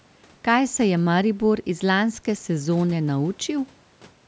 Kaj se je Maribor iz lanske sezone naučil?